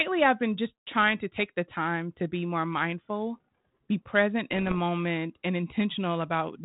lately I've been just trying to take the time to be more mindful, be present in the moment and intentional about